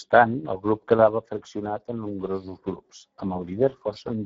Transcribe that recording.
Mentrestant el grup quedava fraccionat en nombrosos grups, amb el líder força